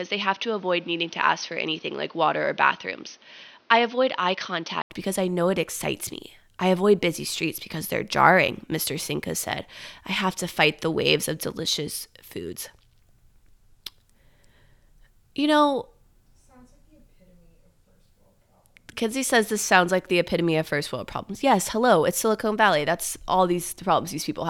they have to avoid needing to ask for anything like water or bathrooms. I avoid eye contact because I know it excites me. I avoid busy streets because they're jarring, Mr. Sinka said. I have to fight the waves of delicious foods. You know, Kinsey says this sounds like the epitome of first world problems. Yes, hello, it's Silicon Valley. That's all these problems these people